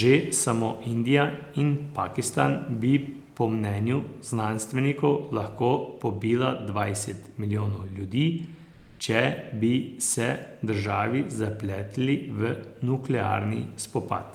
Že samo Indija in Pakistan bi po mnenju znanstvenikov lahko pobila dvajset milijonov ljudi, če bi se državi zapletli v nuklearni spopad.